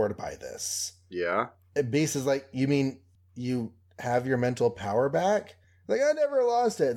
by this. Yeah. And Beast is like, You mean you have your mental power back? Like, I never lost it. And